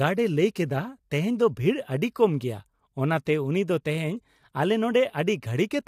Guard ᱮ ᱞᱟᱹᱭᱠᱮᱫᱟ, ᱛᱮᱦᱮᱧ ᱫᱚ ᱵᱷᱤᱲ ᱟᱹᱰᱤ ᱠᱚᱢ ᱜᱮᱭᱟ ᱾ ᱚᱱᱟᱛᱮ ᱩᱱᱤ ᱫᱚ ᱛᱮᱦᱮᱧ ᱟᱞᱮ ᱱᱚᱸᱰᱮ ᱟᱹᱰᱤ ᱜᱷᱟᱹᱲᱤᱡ ᱮ